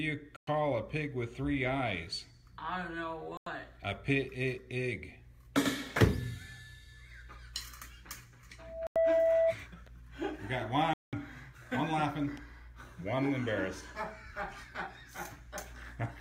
you call a pig with three eyes? I don't know what. A pit it ig. we got one, one laughing, one embarrassed.